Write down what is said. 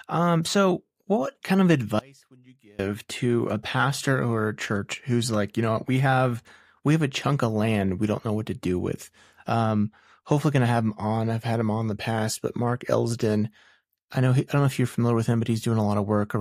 Um, so, what kind of advice would you give to a pastor or a church who's like, you know, we have we have a chunk of land we don't know what to do with? Um, hopefully, going to have him on. I've had him on in the past, but Mark Elsdon, I know he, I don't know if you're familiar with him, but he's doing a lot of work